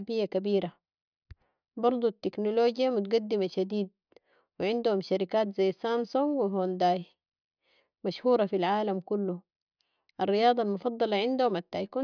شعبية كبيرة. برضو التكنولوجيا متقدمة شديد وعندهم شركات زي سامسونج و هيونداي مشهورة في العالم كلو. الرياضة المفضلة عندهم التايكوندو